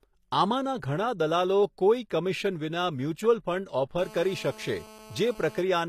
આમાંના ઘણા દલાલો કોઈ કમિશન વિના મ્યુચ્યુઅલ ફંડ ઓફર કરી શકશે, જે પ્રક્રિયાને